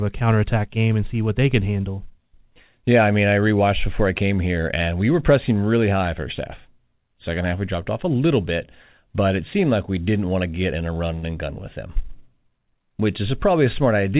a counterattack game and see what they could handle. Yeah, I mean, I rewatched before I came here, and we were pressing really high first half. Second half, we dropped off a little bit, but it seemed like we didn't want to get in a run and gun with them, which is probably a smart idea.